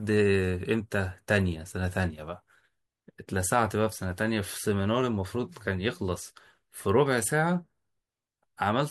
امتى تانية سنة تانية بقى اتلسعت بقى في سنة تانية في سيمينار المفروض كان يخلص في ربع ساعة عملته